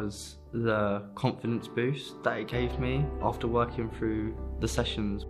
was the confidence boost that it gave me after working through the sessions.